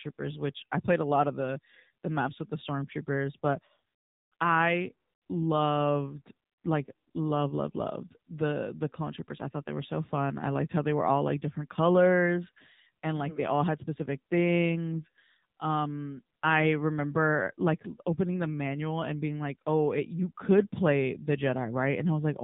stormtroopers, which I played a lot of the the maps with the stormtroopers, but I loved like love love loved the the clone troopers. I thought they were so fun. I liked how they were all like different colors and like mm-hmm. they all had specific things. Um I remember like opening the manual and being like, "Oh, it, you could play the Jedi, right?" And I was like, "Oh